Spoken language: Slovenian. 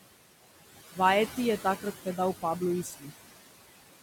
Vajeti je takrat predal Pablu Isli.